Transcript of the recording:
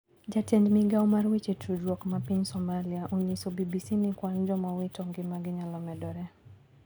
Jatend migao mar weche tudruok mapiny Somalia onyiso BBC ni kwan jomowito ngimagi nyalo medore.